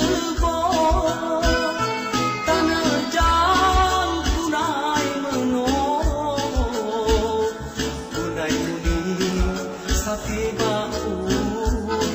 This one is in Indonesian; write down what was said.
tebon tanah jam kunai meno kunai muni satiba uyo